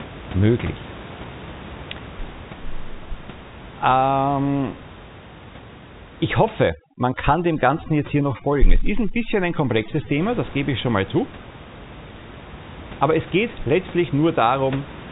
möglich. Ähm, ich hoffe, man kann dem Ganzen jetzt hier noch folgen. Es ist ein bisschen ein komplexes Thema, das gebe ich schon mal zu. Aber es geht letztlich nur darum,